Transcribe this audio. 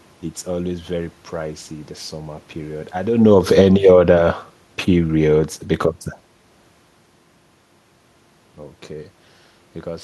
it's always very pricey, the summer period. I don't know of any other periods because okay, because